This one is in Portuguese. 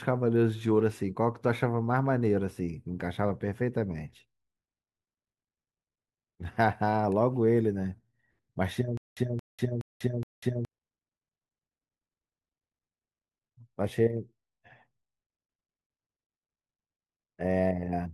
Cavaleiros de Ouro, assim, qual que tu achava mais maneiro, assim? que Encaixava perfeitamente. Haha, Logo ele, né? Mas tinha, mas tinha- é,